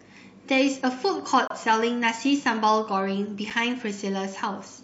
there is a food courts selling Nasi Sambal Goreng behind Pricilla's house